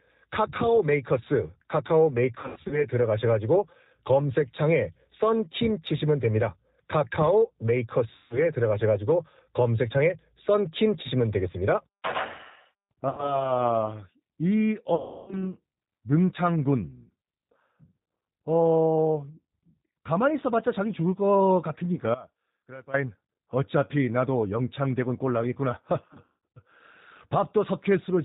카카오 메이커스, 카카오 메이커스에 들어가셔가지고 검색창에 썬킴 치시면 됩니다. 카카오 메이커스에 들어가셔가지고 검색창에 썬킴 치시면 되겠습니다. 아, 이 능창군. 어, 가만히 있어봤자 자기 죽을 것 같으니까 그럴 바엔 어차피 나도 영창대군 꼴락이구나 밥도 석회수로